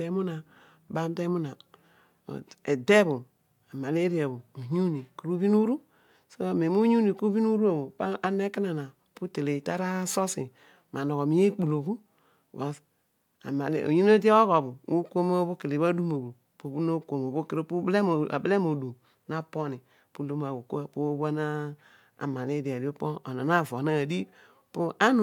emuna ubam te emuna eede bho, amalaria bho unyuni ku ubhin uru so, ezo bho unyuni ku ubhin uru obho pana na need oreleay ta ara asosi, manogho miikpulughu bkos ogho okuom obho kele bho adun obho kedio ubele mudum na poni pu loghon aghol kua oobhona amaleria dio onon avo nadigh pana